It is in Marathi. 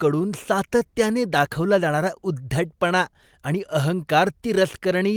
सातत्याने दाखवला जाणारा उद्धटपणा आणि अहंकार तिरस्करणीय